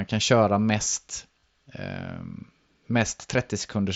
kan köra mest, eh, mest 30 sekunders